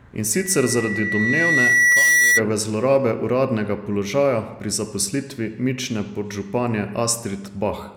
In sicer zaradi domnevne Kanglerjeve zlorabe uradnega položaja pri zaposlitvi mične podžupanje Astrid Bah.